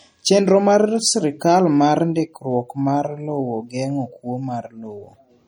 Chenro mar sirkal mar ndikruok mar lowo geng'o kuo mar lowo